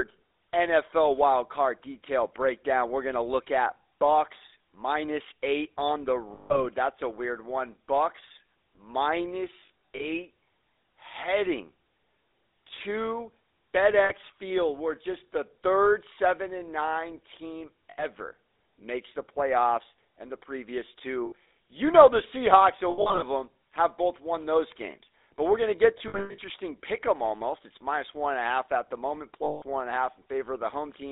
NFL wildcard detail breakdown, we're going to look at Bucs minus eight on the road. That's a weird one. Bucs minus eight heading to FedEx Field. We're just the third seven and nine team ever makes the playoffs, and the previous two, you know, the Seahawks are one of them, have both won those games. But we're going to get to an interesting pick 'em almost. It's minus one and a half at the moment, plus one and a half in favor of the home team,